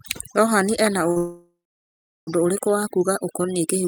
rohan ena undũ ũrĩkũ wa kuuga ũkoniĩ kĩhiko